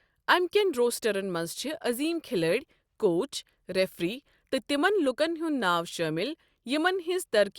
اَمکٮ۪ن روسٹرَن منٛز چھِ عظیٖم کھلٲڑۍ، کوچ، ریفری تہٕ تِمَن لوکَن ہُنٛد ناو شٲمل یِمَن ہٕنٛزِ ترقی